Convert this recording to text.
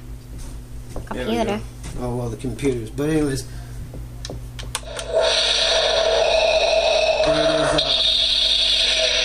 computer. oh well, the computers. But anyways,